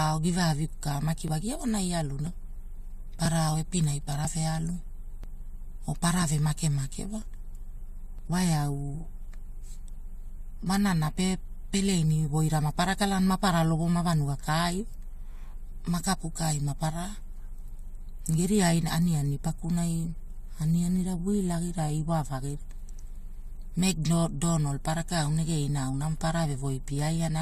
ao giava aviku ka makia woigia wonai eluna, para ao epinai para alu, oo parave make wae au, wonana pe peleini woira mapara kala ne mapara ma lovo mavanua kaai makapu. kaai. Geria aniani pakurai anianirara guilagina e iwa vagina, mek donol pa raka u rege ina auna, para ve woi pia na